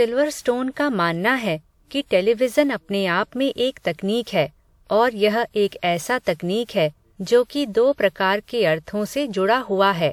Silverstone का मानना है, कि टेलीविज़न अपने आप में एक तकनीक है, औऱ यह एक ऐसा तकनीक है, जो कि दो प्रकार के अर्थों से जुड़ा हुआ है